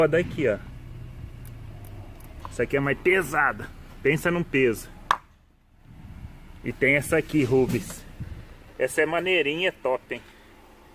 roda aqui, ó. Essa aqui é mais pesada. Pensa num peso. E tem essa aqui, Rubens. Essa é maneirinha, top, hein?